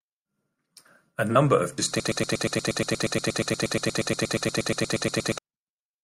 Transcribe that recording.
A number of distinguished